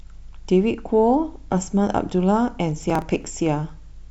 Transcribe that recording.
David Kwo Azman Abdullah and Seah Peck Seah